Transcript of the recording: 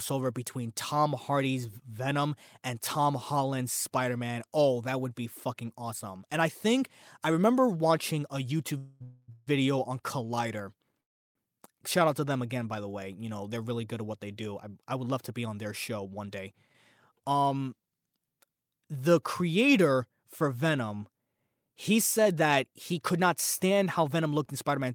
crossover between Tom Hardy's Venom and Tom Holland's Spider Man. Oh, that would be fucking awesome. And I think I remember watching a YouTube video on Collider shout out to them again by the way you know they're really good at what they do i, I would love to be on their show one day um the creator for venom he said that he could not stand how Venom looked in Spider Man